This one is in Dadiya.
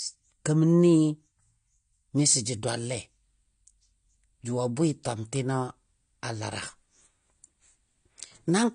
keməni miso jə dwalle, jʊ a bwɨ twamtinɔ a laada. Nan